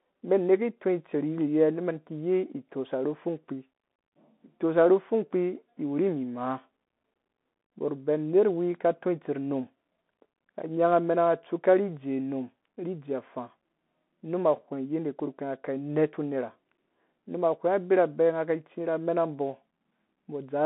Mɛn neke itɔ isterh yihiye nu mɛn ki yei itosa nu pfung lapi, itosa nu pfung kpi i wurimi ma bor ben unerhwi ka tɔ itserh num ka nyanga amɛnanga tsuku ka ni ijee num ri ijee afãã num ahweng yede kpurikpi nga ka inedu unerha, nuim ahwan ngha abirabe ngha ka itsy rham mena mbɔ. mbɔ zaa